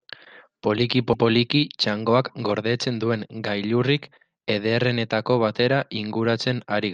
Poliki-poliki, txangoak gordetzen duen gailurrik ederrenetako batera inguratzen ari